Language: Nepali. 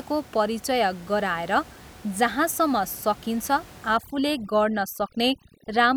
परिचय गराएर, जहाँसम्म सकिन्छ, आफूले गर्नसक्ने राम्रो